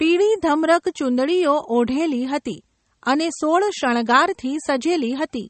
પીળી ધમરક ચૂંદડીઓ ઓઢેલી હતી, અને સોળ શણગારથી સજેલી હતી.